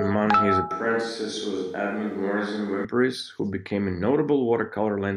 Amongst his apprentices was Edmund Morison Wimperis, who became a notable watercolour